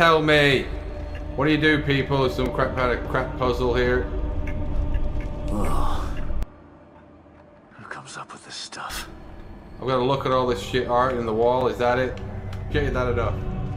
tell me? What do you do, people? There's some crap out of crap puzzle here. Oh. Who comes up with this stuff? I'm gonna look at all this shit art in the wall. Is that it? appreciated that enough.